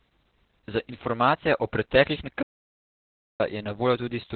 Za informacije o preteklih nakazilih je na voljo tudi